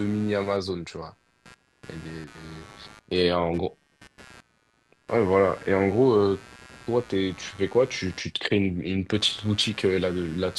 mini Amazon, tu vois. Et, des- et en gros, Ouais, voilà. Et en gros, euh, toi, t'es, tu fais quoi? Tu, tu te crées une, une petite boutique euh, là, là-dessus.